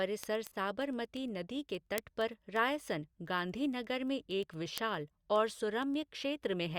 परिसर साबरमती नदी के तट पर रायसन, गांधीनगर में एक विशाल और सुरम्य क्षेत्र में